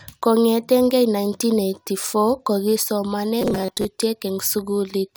Kong'etegei 1984 kokii somane ng'atutiet eng sukulit